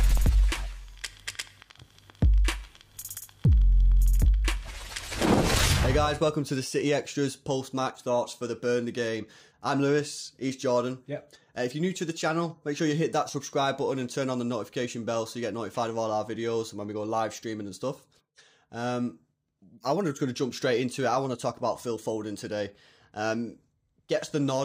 guys, welcome to the City Xtra's post Match Thoughts for the Burnley game. I'm Lewis, he's Jordan. Yep. Uh, if you're new to the channel, make sure you hit that subscribe button and turn on the notification bell so you get notified of all our videos and when we go live streaming and stuff. Um, I wanted to to jump straight into it. I want to talk about Phil Foden today. Um, gets the nod,